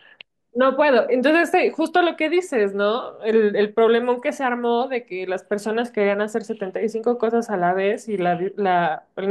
no puedo. Entonces, sí, justo lo que dices, ¿no? El, el problemón que se armó de que las personas querían hacer 75 cosas a la vez y la, la- el